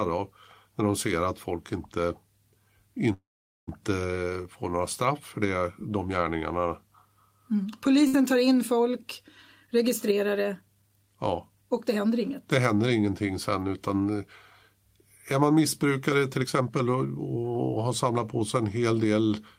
av när de ser att folk inte, inte får några straff för det, de gärningarna. Mm. Polisen tar in folk, registrerar det. Ja. Och det händer inget? Det händer ingenting sen utan eh, är man missbrukare till exempel och, och, har samlat på sig en hel del